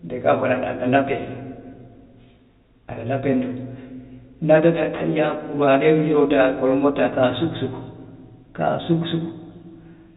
ntelu ka a fo ye le a la lappee, a la lappee nteŋ, niŋ ali taata ali ka yiroo taa kolomoo taa ka a sukusuku ka a sukusuku